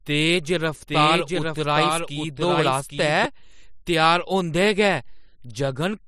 तेज रफ्तार उतराई स्की दौड़ आस्तै त्यार होंदे गै जगन